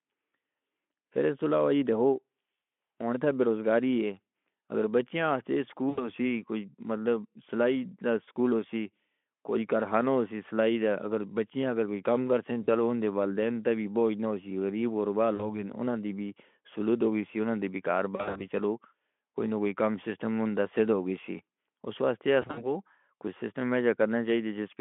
پھر اسطلاع ہوئی دے ہو انہوں تھا بے روزگاری ہے۔ اگر بچیاں ہاستے سکول سی سلائی دا سکول ہو سی کوئی کارخانہ ہو سی سلائی دا اگر بچیاں اگر کوئی کم کرسن چلو اندے والدین تا بھی بوجھ نہ ہو سی۔ غریب غربہ ان انہاں دی بھی سلوت ہو گی سی انہاں دی بھی کاروبار بھی چلو کوئی نو کوئی کم سسٹم ہندہ سے ہو گی سی۔ اس واسطے ہم کو کوئی سسٹم ہے جا کرنا چاہیے تھا جس